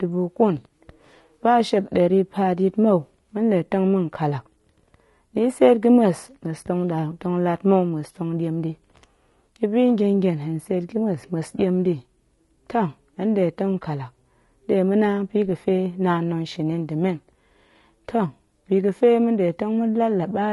dubu ƙun, ba shiep ɗeri paat yit mou, ma̱nɗe tong ma̱n ƙallak, la ya̱ tseet ga̱mues, mues tong lat mou, muen tong ɗiem ɗi, ga̱bi ngyen ngyen hen tseet ga̱mues, mues ɗiem ɗi toh hen nɗe tong ƙallak ɗe ma̱na bi ga̱fe naan tong shin yi nda̱ men, toh bi ga̱fe ma̱nɗe tong ma̱la laɓa